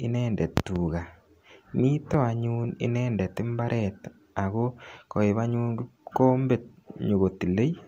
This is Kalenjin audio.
I endet anyun tuga mito anyun inendet imbaret ako kaip anyun mukombet nyokotilei